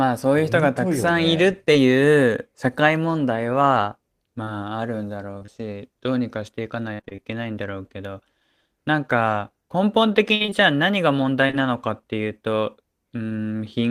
まあそういう人がたくさんいるっていう社会問題は、ね、まああるんだろうし、どうにかしていかないといけないんだろうけど、なんか根本的にじゃあ何が問題なのかっていうと、うん、貧